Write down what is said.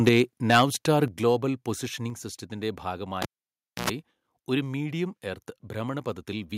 Navstar global positioning സിസ്റ്റത്തിന്റെ ഭാഗമായ ഒരു മീഡിയം എർത്ത് ഭ്രമണപഥത്തിൽ